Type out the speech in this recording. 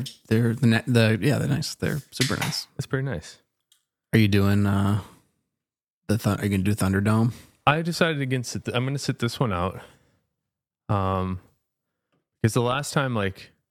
they're the the yeah they're nice. They're super nice. It's pretty nice. Are you doing uh the th- are you gonna do Thunderdome? I decided against it. I'm gonna sit this one out. Um, because the last time like